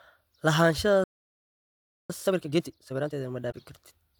Lahaanshaha sawirka Getty sawiranteda Ma dhaafi kartid!